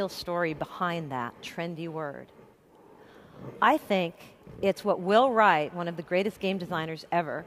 story behind that trendy word? I think it's what Will Wright, one of the greatest game designers ever,